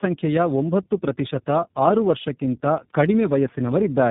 ಜನಸಂಖ್ಯೆಯ ಒಂಬತ್ತು ಪ್ರತಿಶತ ಆರು ವರ್ಷಕ್ಕಿಂತ ಕಡಿಮೆ ವಯಸ್ಸಿನವರಿದ್ದಾರೆ.